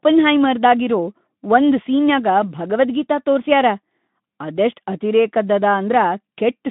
"ಒಪೆನ್ಹೈಮರ್"ದಾಗಿರೋ ಒಂದ್ ಸೀನ್ನ್ಯಾಗ ಭಗವದ್ಗೀತಾ ತೋರ್ಸ್ಯಾರ.. ಅದೆಷ್ಟ್ ಅತಿರೇಕದ್ದದ ಅಂದ್ರ ಕೆಟ್ಟ